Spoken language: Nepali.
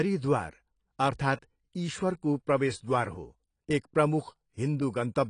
हरिद्वार, अर्थात् ईश्वरको प्रवेशद्वार हो, एक प्रमुख हिन्दू गन्तव्य